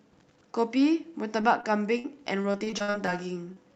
kopi Murtabak Kambing and Roti John Daging